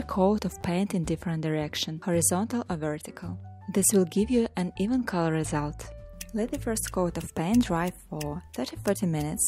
coat of paint in different direction, horizontal or vertical. This will give you an even color result. Let the first coat of paint dry for 30-40 minutes